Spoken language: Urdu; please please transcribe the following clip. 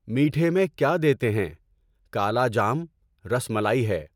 میٹھے میں کیا دیتے ہیں؟ کالا جام، رَس ملائی ہے۔